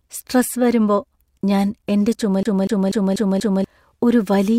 stress വരുമ്പോ ഞാൻ എന്‍റെ ചുമലിൽ ഒരു വലിയ